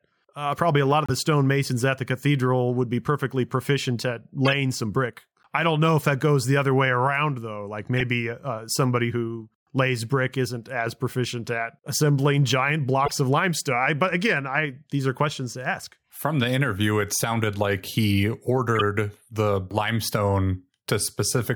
uh, probably a lot of the stonemasons at the cathedral would be perfectly proficient at laying some brick. I don't know if that goes the other way around though. Like maybe uh, somebody who lays brick isn't as proficient at assembling giant blocks of limestone. I, but again, I these are questions to ask. From the interview, it sounded like he ordered the limestone to specific